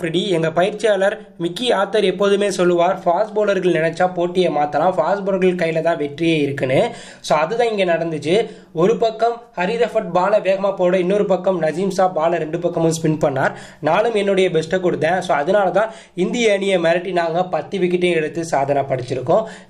அஃப்ரிடி எங்கள் பயிற்சியாளர் Mickey author எப்போதுமே சொல்லுவார் ஃபாஸ்ட் பவுலர்கள் நினச்சா போட்டியை மாற்றலாம் ஃபாஸ்ட் போலர்கள் கையில் தான் வெற்றியே இருக்குன்னு ஸோ அதுதான் இங்கே நடந்துச்சு ஒரு பக்கம் ஹரிரஃபட் பாலை வேகமாக போட இன்னொரு பக்கம் நசீம் பாலை ரெண்டு பக்கமும் ஸ்பின் பண்ணார் நானும் என்னுடைய பெஸ்ட்டை கொடுத்தேன் ஸோ அதனால தான் இந்திய அணியை மிரட்டி நாங்கள் பத்து விக்கெட்டையும் எடுத்து சாதனை படிச்சிருக்கோம்